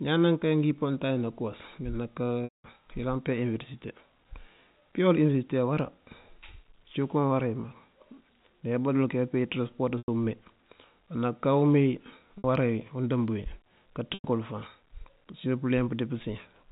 Ñàan nankayi ngëyipal untaajan na këwas anaka pëyëlan ya uniwerësite, pëyawul uniwerësite, awara aciko uwarawi nayabadul, kaya këya pëwaţës ume naka ume uwarawi undëmbëwi, kaţënkul faan mpursir pëleenmp di pësiën.